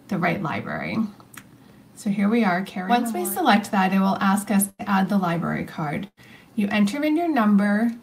the right library. So here we are, Cary. Once we select that, it will ask us to add the library card. You enter in your number